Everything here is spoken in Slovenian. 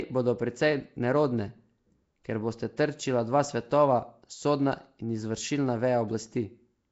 bodo precej nerodne, ker bosta trčila dva svetova, sodna in izvršilna veja oblasti.